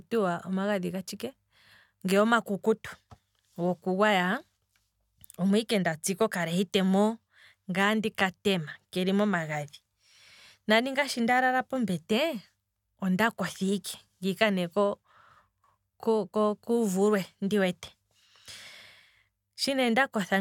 tiwa omagadhi gatshike, ngeya omakukutu goku gwaya, omo ike nda tsike okalehita moo ngaye andika tema keli momagadhi, nani nangaye shi nda lala pombete, onda kotha ike. ngiika ne ko- ko- komvulwe ndi wete, shi nee ndakotha